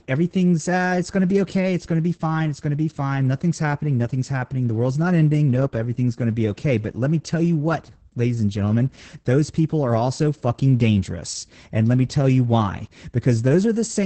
everything's uh, it's going to be okay, it's going to be fine, it's going to be fine. Nothing's happening, nothing's happening. The world's not ending. Nope, everything's going to be okay. But let me tell you what, ladies and gentlemen, those people are also fucking dangerous. And let me tell you why. Because those are the same